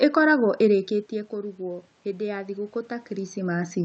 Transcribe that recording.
ĩkoragwo ĩrĩkĩtie kũhũrwo hĩndĩ ya thigũkũ ta Krismasi.